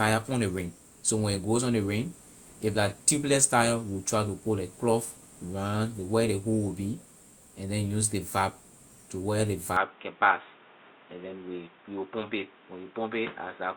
tyre on the ring so when a goes on ley ring if la tubeless tyre we will try to put like cloth round where the hole will be and then use ley vab to where ley vab can pass and then you will you will pump it when you pump it as that